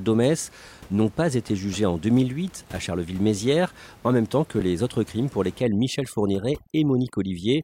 Domès n'ont pas été jugés en 2008 à Charleville-Mézières, en même temps que les autres crimes pour lesquels Michel Fourniret et Monique Olivier